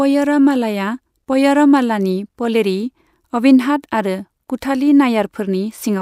पय्य'रमालाया पय्य'रमालानि पलेरी, अविन्हाट आरो कुथाली नायारफोरनि